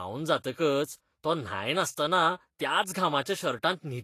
धांवन जातकच तो न्हाय नासतना त्याच घामाच्या शर्टांत